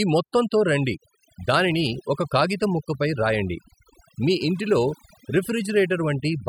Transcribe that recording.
మొత్తంతో రండి, దానిని ఒక కాగితం ముక్కపై రాయండి, మీ ఇంటిలో రిఫ్రిజిరేటర్ వంటి